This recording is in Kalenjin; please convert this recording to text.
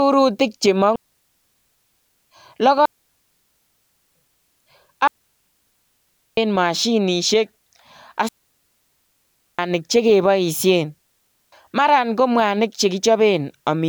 rurutiik che manguu logoek mashinisheek mwanig che kebaisheen maran ko mwanig kechapeen